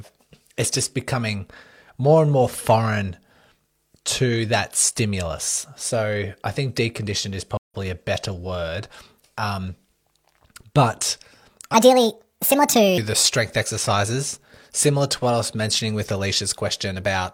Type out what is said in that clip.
It's just becoming more and more foreign to that stimulus. So I think deconditioned is probably a better word. Um, but ideally, similar to the strength exercises, similar to what I was mentioning with Alicia's question about